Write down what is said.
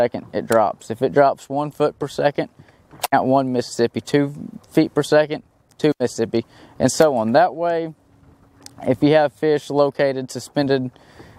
second it drops. If it drops one foot per second, count one Mississippi, two feet per second, two Mississippi, and so on. That way, if you have fish located suspended